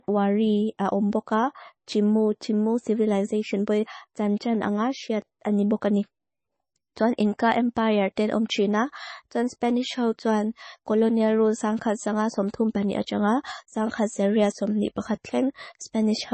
wari om boka Chimu Chimu Civilization bwai tsan tsan anga siat an ni boka ni. Tu an Inca Empire ten om china. Tu an Spanish ho tu an colonial rule sang khazanga som tumpani achanga sang Khazaria som nipo khateng Spanish ho